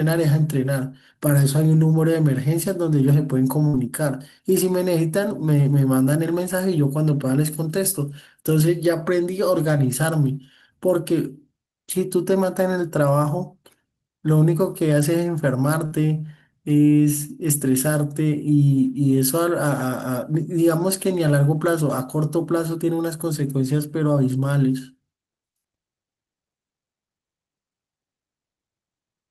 entrenar es a entrenar. Para eso hay un número de emergencias donde ellos se pueden comunicar y si me necesitan me, me mandan el mensaje y yo cuando pueda les contesto. Entonces ya aprendí a organizarme porque si tú te matas en el trabajo, lo único que haces es enfermarte, es estresarte y, y eso a- a- a- a- digamos que ni a largo plazo, a corto plazo tiene unas consecuencias pero abismales.